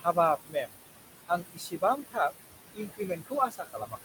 हाबाब, मेम! आं एसेबां थाब इनक्रिमेन्टखौ आसा खालामाखैमोन!